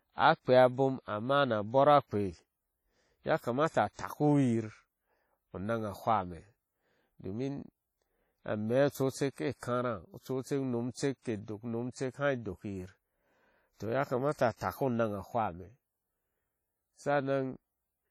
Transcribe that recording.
akprea abom amma ana bor a kpei ya kamata a takiwiyir onaŋ a hwaá am. e domin ane ocueke ke kara ocucek unomakdok unmecek kehai dokyirtoh ya kamate atake onaŋ a hwáá ama sama ŋo